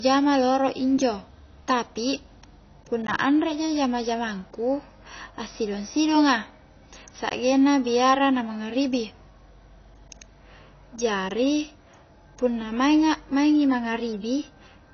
jama loro injo, tapi punna anre ja jama-jamangku assidong-sidonga, sa'genna biara na mangngaribi jari punna mainga, maingi mangngaribi